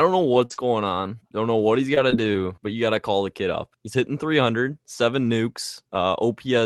don't know what's going on. Don't know what he's got to do, but you got to call the kid up. He's hitting 300, seven nukes. Uh, OPS